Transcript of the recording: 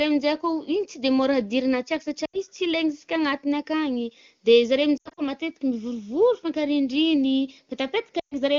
aminje akôo, igny tsy de môra idiran’ny hatsiàka satrià izy tsy legny zisk’agnatiny akagny. De zare aminje koa matetiky mivorivory fônkarindrigny ih, mipetapetaka regny zare